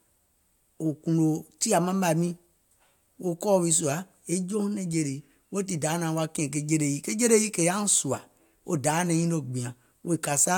wò kùùnò tìà maŋ màì miiŋ wo kɔɔ̀ wii sùȧ e jouŋ nɛ̀ŋje le, weètii wo Dayȧ nauŋ kìɛ̀ŋ ke jèle yii, ke jèle yii kè yȧauŋ sùȧ wo Dayȧ naŋ nyiŋ noo gbiɛ̀ŋ wèè kȧìsa